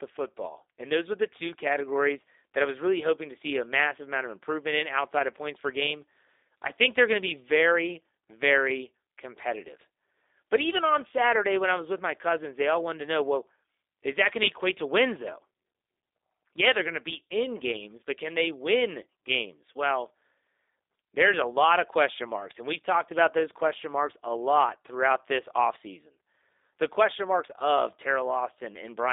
the football, and those were the two categories that I was really hoping to see a massive amount of improvement in outside of points per game, I think they're going to be very, very competitive. But even on Saturday, when I was with my cousins, they all wanted to know well, is that going to equate to wins, though? yeah, they're going to be in games, but can they win games? Well, there's a lot of question marks, and we've talked about those question marks a lot throughout this offseason. The question marks of Teryl Austin and Brian